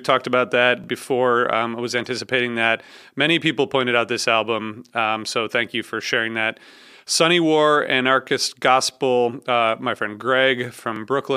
talked about that before. Um, I was anticipating that. Many people pointed out this album, um, so thank you for sharing that. Sunny War, Anarchist Gospel. Uh, my friend Greg from Brooklyn.